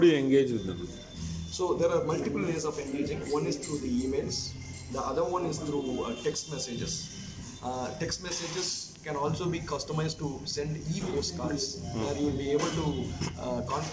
do you engage with them? So there are multiple ways of engaging. One is through the emails, the other one is through uh, text messages. Uh, text messages can also be customized to send e-postcards mm. where you'll be able to uh,